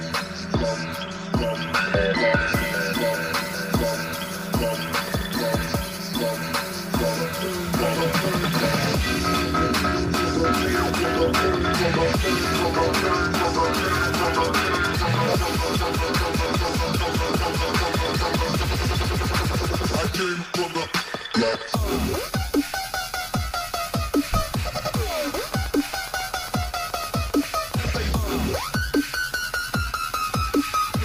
I came from the black.